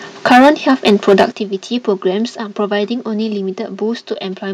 current health and productivity programmes are providing only limited boosts to employment